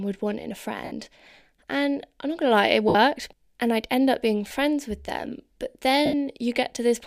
would want in a friend. And I'm not gonna lie, it worked. And I'd end up being friends with them. But then you get to this